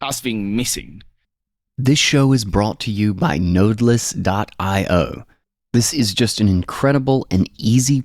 has been missing. This show is brought to you by Nodeless.io this is just an incredible and easy